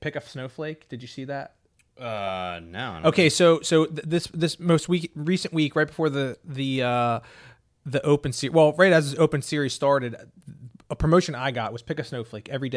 pick a snowflake. Did you see that? Uh, no. Okay, know. so so th- this this most week recent week, right before the the uh the open series, well, right as this open series started, a promotion I got was pick a snowflake every